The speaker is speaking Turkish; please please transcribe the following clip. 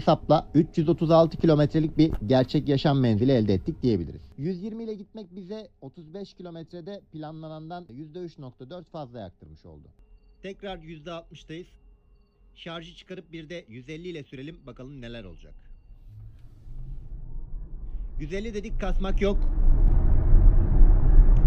hesapla 336 kilometrelik bir gerçek yaşam menzili elde ettik diyebiliriz. 120 ile gitmek bize 35 kilometrede planlanandan %3.4 fazla yaktırmış oldu. Tekrar %60'tayız. Şarjı çıkarıp bir de 150 ile sürelim bakalım neler olacak. 150 dedik kasmak yok.